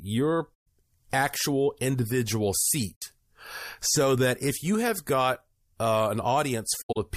your actual individual seat so that if you have got uh, an audience full of